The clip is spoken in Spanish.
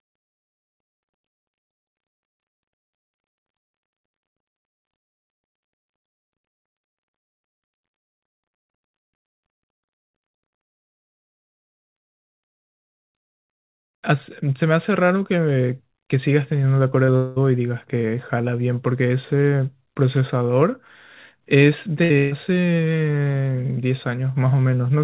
As- se me hace raro que, que sigas teniendo la Core 2.2 y digas que jala bien, porque ese procesador es de hace 10 años más o menos. No